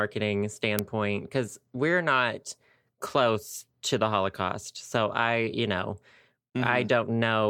marketing standpoint because we're not close to the Holocaust. So I, you know, mm-hmm. I don't know